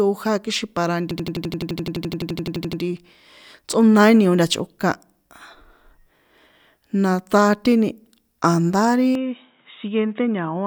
hoja kixin para tsꞌóna ri niontachꞌokan, na ta̱téni a̱ndári siguiente ña̱o a mé yꞌáxin